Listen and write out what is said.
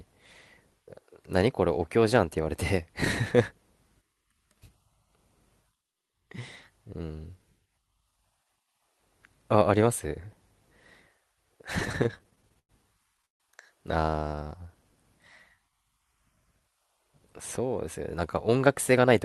何これお経じゃんって言われて うん。あ、ありますああー、そうですよね。なんか音楽性がないと